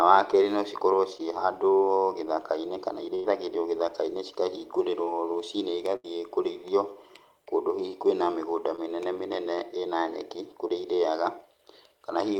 wakerĩ no cikorwo ciĩ handũ gĩthaka-inĩ kana irĩithagĩrio gĩthaka-inĩ cikahingũrĩrwo rũcinĩ igathiĩ kũrĩithio, kũndũ hihi kwĩna mĩgũnda mĩnene mĩnene ĩna nyeki kũrĩa irĩaga, kana hihi